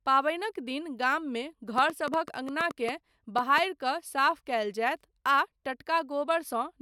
पाबनिक दिन गाममे घर सभक अंगनाकेँ बहारि कऽ साफ कयल जायत आ टटका गोबरसँ